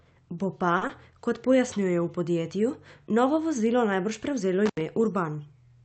Bo pa, kot pojasnjujejo v podjetju, novo vozilo najbrž prevzelo ime urban.